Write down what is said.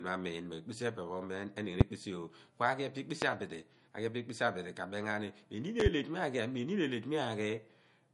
pho amiin mo cough o m ekpisi ooh ku aghi ekpisi abidi ka bem ghan n mo enlin ekpisi di mo aghi